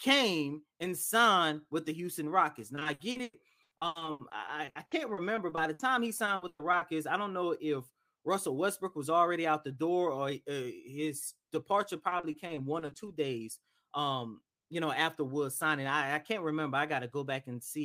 came and signed with the houston rockets now i get it um i, I can't remember by the time he signed with the rockets i don't know if Russell Westbrook was already out the door, or uh, his departure probably came one or two days, um, you know, after Wood signing. I, I can't remember. I got to go back and see